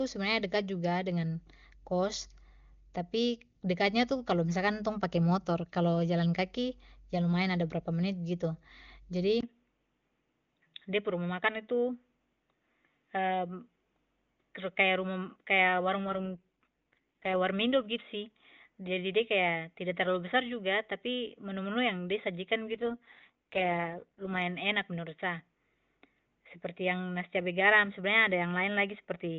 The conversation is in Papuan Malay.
sebenarnya dekat juga dengan kost, tapi dekatnya tu kalo misalkan tong pake motor, kalau jalan kaki ya lumayan ada berapa menit begitu. Jadi de pu ruma makan itu kaya ruma, kaya warung-warung, kaya warmindo begitu sih. Jadi de kaya tidak terlalu besar juga tapi menu-menu yang de sajikan begitu kaya lumayan enak menurut sa, seperti yang nasi cabe garam. Sebenarnya ada yang lain lagi seperti.